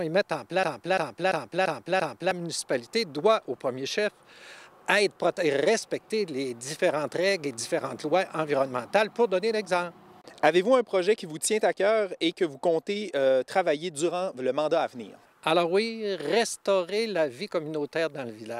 et mettre en place municipalité doit, au premier chef, respecter les différentes règles et différentes lois environnementales pour donner l'exemple. Avez-vous un projet qui vous tient à cœur et que vous comptez euh, travailler durant le mandat à venir? Alors oui, restaurer la vie communautaire dans le